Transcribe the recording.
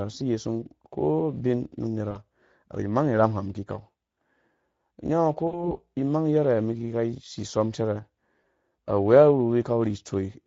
isi iyesu ukoo ubin nu unera awu imang irham ha iki kau ungo unyaɔ uko imang iyɛrɛa umum iki kai sisom ucɛrɛ awea uwuruwi aka wuri tsoi